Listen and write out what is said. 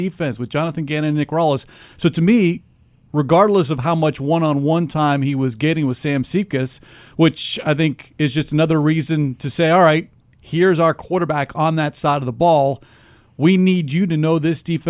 defense with Jonathan Gannon and Nick Rallis. So to me, regardless of how much one on one time he was getting with Sam Siefkes, which I think is just another reason to say, all right, here's our quarterback on that side of the ball. We need you to know this defense